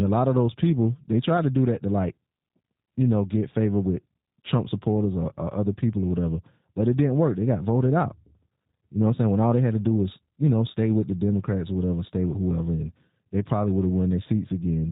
a lot of those people, they try to do that to like, you know, get favor with Trump supporters or, or other people or whatever. But it didn't work. They got voted out. You know what I'm saying? When all they had to do was, you know, stay with the Democrats or whatever, stay with whoever, and they probably would have won their seats again